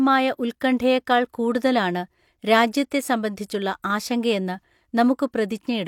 ഉത്കണ്ഠയെക്കാൾ കൂടുതലാണ് രാജ്യത്തെ സംബന്ധിച്ചുള്ള ആശങ്കയെന്ന് നമുക്ക് പ്രതിജ്ഞയെടുക്കാം.